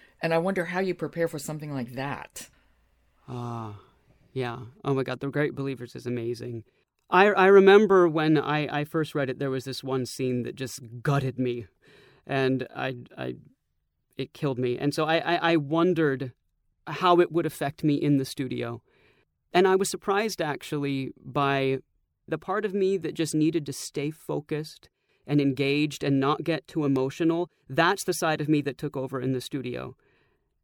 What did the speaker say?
And I wonder how you prepare for something like that. Ah, uh, yeah. Oh my God, The Great Believers is amazing. I, I remember when I, I first read it, there was this one scene that just gutted me, and I, I it killed me. And so I, I, I wondered how it would affect me in the studio. And I was surprised actually by the part of me that just needed to stay focused and engaged and not get too emotional. That's the side of me that took over in the studio.